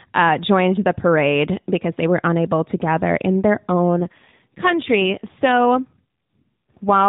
uh, joined the parade because they were unable to gather in their own country. So while